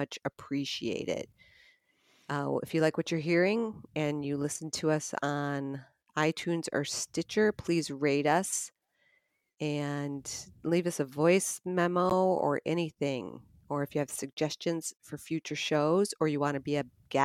much appreciate it. Uh, if you like what you're hearing and you listen to us on iTunes or Stitcher, please rate us and leave us a voice memo or anything or if you have suggestions for future shows or you want to be a